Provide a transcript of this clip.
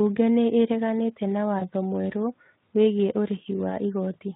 Bunge nĩ ĩreganĩte na watho mwerũ wĩgiĩ ũrĩhi wa igoti